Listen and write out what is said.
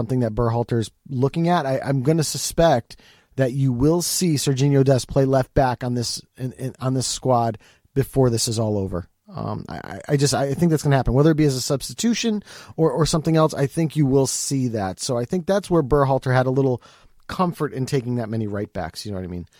something that Berhalter is looking at. I, am going to suspect that you will see Sergio Dest play left back on this in, in, on this squad before this is all over. Um, I, I, just I think that's going to happen, whether it be as a substitution or or something else. I think you will see that. So I think that's where Berhalter had a little comfort in taking that many right backs. You know what I mean?